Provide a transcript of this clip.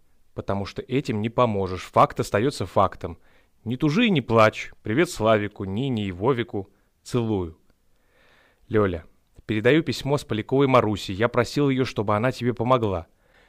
Потому что этим не поможешь. Факт остается фактом. Не тужи и не плачь. Привет Славику, Нине и Вовику. Целую. Лёля, передаю письмо с Поляковой Маруси. Я просил ее, чтобы она тебе помогла.